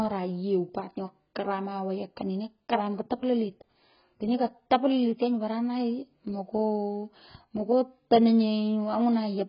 ng’ora yeu pat nyo karam, awayokan nyiini karam kutaplilit. Otini kataplilit paranai mokoo, mokotononyeo, anywuna yap